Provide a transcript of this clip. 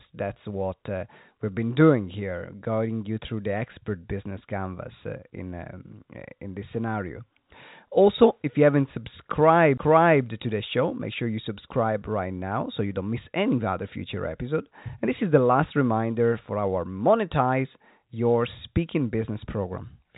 That's what uh, we've been doing here, guiding you through the expert business canvas uh, in um, in this scenario. Also, if you haven't subscribed to the show, make sure you subscribe right now so you don't miss any other future episode. And this is the last reminder for our monetize your speaking business program. If